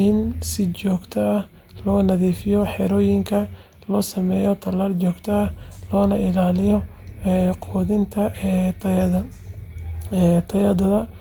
si joogto ah loo nadiifiyo xerooyinka, loo sameeyo talaal joogto ah, loona ilaaliyo quudinta tayadeeda.